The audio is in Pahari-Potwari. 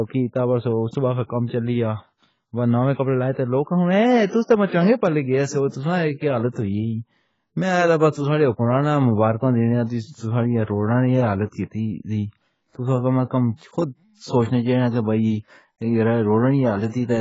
دی تبسّو کم چلی جا۔ بناؤے کپڑے لائے اتھے لوک ہوئے اےااہ توں تاں چانگھے پلک اے سو توں دی حالت تاں ایہہ ہی، میں تاں بس توں ساریہہ کورونا نوں مبارکباد دین والی توں ساڑی روڑے دی حالت کیتی سی۔ توں کم کم خود سوچ جاے تاں بھائی رولا دی حالت تے